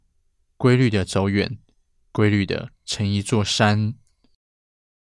规律的走远，规律的成一座山。